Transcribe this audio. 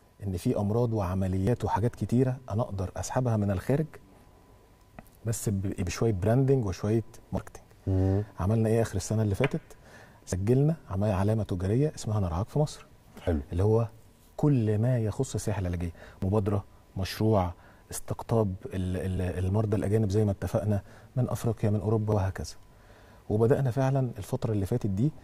ان في امراض وعمليات وحاجات كتيره انا اقدر اسحبها من الخارج بس بشويه براندنج وشويه ماركتنج عملنا ايه اخر السنه اللي فاتت سجلنا علامه تجاريه اسمها نرعاك في مصر حلو اللي هو كل ما يخص السياحه العلاجيه مبادره مشروع استقطاب المرضى الاجانب زي ما اتفقنا من افريقيا من اوروبا وهكذا وبدانا فعلا الفتره اللي فاتت دي